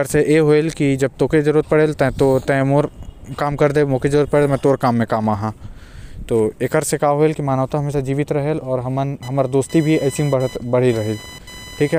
तय मोर मदद